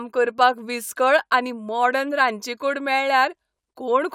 करपाक विस्कळ आनी मॉडर्न रांदची कूड मेळ्ळ्यार कोण